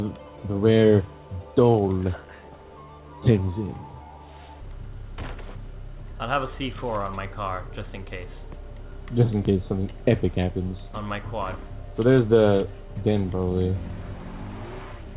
of the rare Dhole Tenzin. I'll have a C4 on my car, just in case. Just in case something epic happens. On my quad. So there's the den, probably.